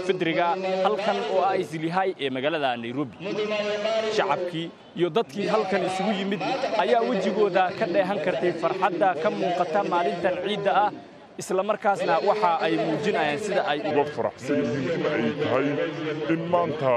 ciidulfidriga halkan oo ah islyahay ee magaalada nairobi shacabkii iyo dadkii halkan isugu yimid ayaa wejigooda ka dheehan kartay farxadda ka muuqata maalintan ciidda ah isla markaasna waxa ay muujinayaan sida ay uga faraxsan yihiin in ay tahay in maanta